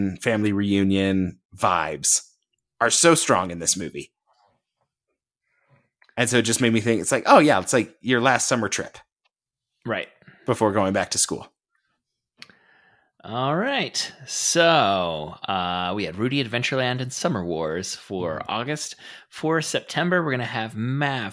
family reunion vibes are so strong in this movie. And so it just made me think it's like, oh yeah, it's like your last summer trip. Right. Before going back to school. All right. So uh, we had Rudy Adventureland and Summer Wars for hmm. August. For September, we're going to have Mav